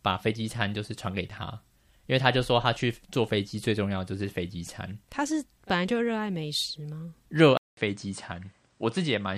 把飞机餐就是传给他，因为他就说他去坐飞机最重要就是飞机餐。他是本来就热爱美食吗？热爱飞机餐，我自己也蛮